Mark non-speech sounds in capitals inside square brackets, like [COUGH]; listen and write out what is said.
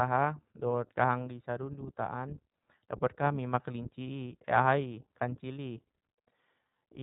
aha dot kahanggi i sadun i huta an dapot kami ma kelinci i [HESITATION] aha i kancil i,